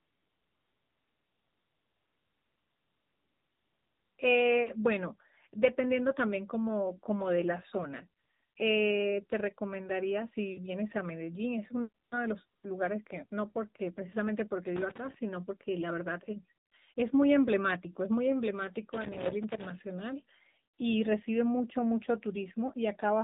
Eh, bueno, dependiendo también como, como de la zona. Eh, te recomendaría si vienes a Medellín, es un- uno de los lugares que no porque precisamente porque vivo acá, sino porque la verdad es, es muy emblemático, es muy emblemático a nivel internacional y recibe mucho, mucho turismo y acá